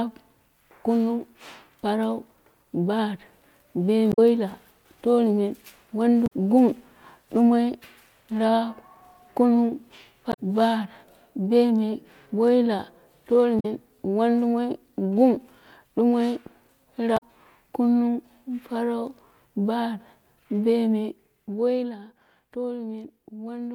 kunung, parau, bat, bemei, baila torumen, wandumoi, gum. Dumoi, rap, kunung, bat, bemei, baila torumen, wandumoi, gum. Dumoi, rap, kunung, parau, bat, bemei, baila torumen, wandumoi,